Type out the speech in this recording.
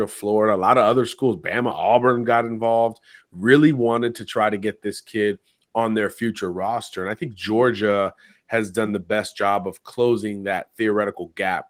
Florida, a lot of other schools, Bama, Auburn got involved, really wanted to try to get this kid on their future roster. And I think Georgia has done the best job of closing that theoretical gap